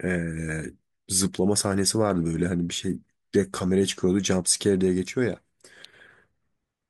eee, zıplama sahnesi vardı böyle hani bir şey direkt kameraya çıkıyordu jumpscare diye geçiyor ya.